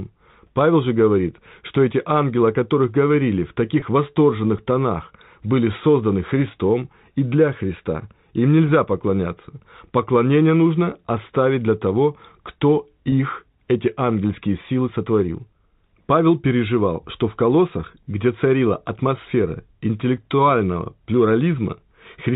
Павел же говорит, что эти ангелы, о которых говорили в таких восторженных тонах, были созданы Христом и для Христа. Им нельзя поклоняться. Поклонение нужно оставить для того, кто их, эти ангельские силы, сотворил. Павел переживал, что в колоссах, где царила атмосфера интеллектуального плюрализма,